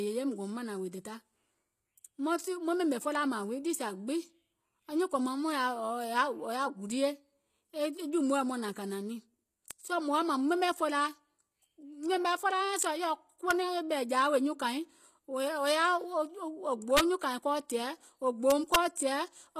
yèye, miŋ gòum mȧnȧŋ wèè dèda, maŋ ɓèmè felaa mȧȧŋ wii wɔŋ niì sìa gbiŋ, nyuùŋ kòmaŋ mɔɔ̀ŋ wò yaȧ gulie, e jùumùɛ muȧŋ nȧŋ kȧnȧŋ niìŋ, soo mùŋ woȧ mȧȧŋ muŋ ɓemè felaa, yɛ̀mɛ̀ felaa nyȧŋ sùȧ wèè yèɔ kuwa ɓɛ̀ɛ̀jȧa wèè nyuùŋ kȧìŋ wò gboo nyuùŋ kȧìŋ kɔɔ tɛ̀ɛ̀, wò gbòòùm kɔɔ tɛ̀ɛ̀, wo